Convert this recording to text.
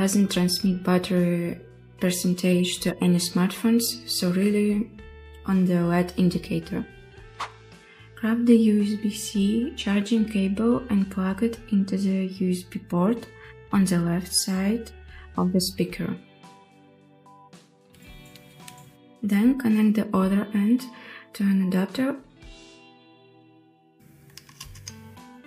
doesn't transmit battery percentage to any smartphones, so really on the LED indicator. Grab the USB-C charging cable and plug it into the USB port on the left side of the speaker. Then connect the other end to an adapter